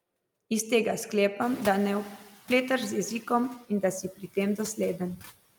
Iz tega sklepam, da ne opletaš z jezikom in da si pri tem dosleden.